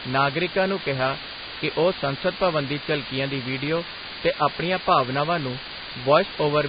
ਨਾਗਰਿਕਾਂ ਨੂੰ ਕਿਹਾ ਕਿ ਉਹ ਸੰਸਦ ਭਵਨ ਦੀ ਝਲਕੀਆਂ ਦੀ ਵੀਡੀਓ ਤੇ ਆਪਣੀਆਂ ਭਾਵਨਾਵਾਂ ਨੂੰ ਵੌਇਸ ਓਵਰ